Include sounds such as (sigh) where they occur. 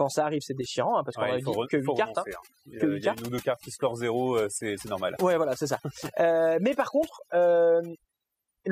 Quand ça arrive, c'est déchirant, hein, parce qu'on ouais, a dit que 8 cartes. Que hein. hein. il y a une ou deux cartes qui score 0, euh, c'est normal. Ouais, voilà, c'est ça. (laughs) euh, mais par contre, euh,